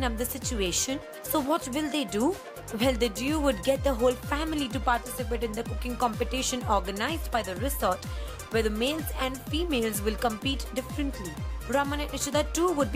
up the situation. So what will they do? Well, the duo would get the whole family to participate in the cooking competition organized by the resort where the males and females will compete differently. Raman and Ishita too would be